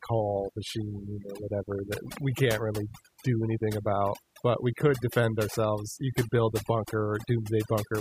hole machine or whatever that we can't really do anything about. But we could defend ourselves. You could build a bunker, doomsday bunker,